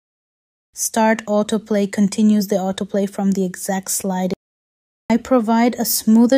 Start autoplay continues the autoplay from the exact slide I provide a smoother